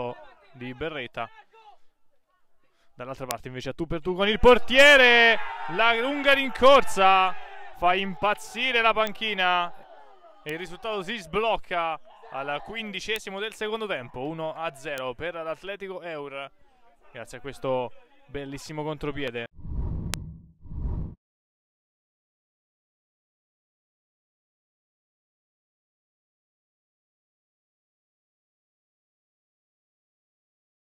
di Berreta. Dall'altra parte invece a tu per tu con il portiere. La lunga rincorsa fa impazzire la panchina e il risultato si sblocca al quindicesimo del secondo tempo, 1-0 per l'Atletico Eur. Grazie a questo bellissimo contropiede.